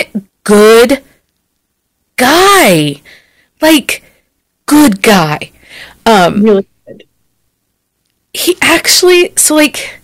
good guy. Like, good guy. Um, really good. He actually, so like,